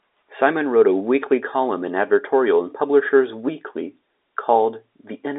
Simon wrote a weekly column and advertorial in Publisher's Weekly called the Inner